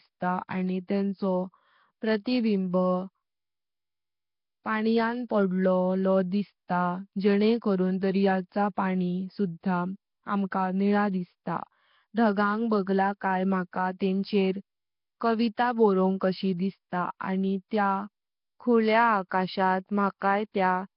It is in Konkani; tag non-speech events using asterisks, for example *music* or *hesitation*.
आस्था आनी तेंचो प्रतिबिंब *hesitation* अनुंक पाण्यां पांढळो दिसता जेंने करण दर्याचो पा‍णी सुधा आंका निलो दिसता। धगां बगळा कांय माका तेंचेर कविता बोरंग कशी दिसता। आनी त्या खुल्या आकाशायनात म्हाकाई त्या